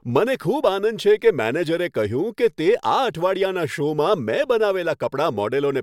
મને ખૂબ આનંદ છે કે મેનેજરે કહ્યું કે તે આ અઠવાડિયાના શોમાં મેં બનાવેલાં કપડાં મોડેલોને